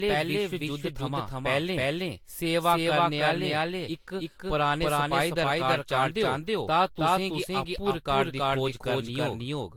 पैह्‌‌ले विश्व जुद्ध थमां पैह्‌‌‌लें सेवा करने आह्‌‌‌ले इक पुराने सपाही दा रिकार्ड चांह्‌‌‌दे ओ, तां तुसें गी आपूं रिकार्ड दी खोज करनी होग।